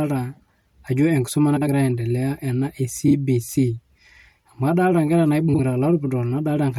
enkisuma ee CBC amu kadolita